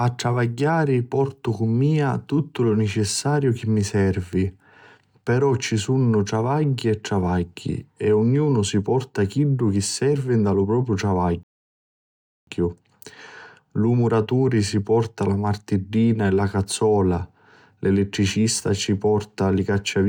A travagghiari portu cu mia tuttu lu nicissariu chi mi servi. Però ci sunnu travagghi e travagghi e ognunu si porta chiddu chi servi nta lu propriu travagghiu: Lu muraturi si porta la martiddina e la cazzola, l'elettricista ci porta li cacciaviti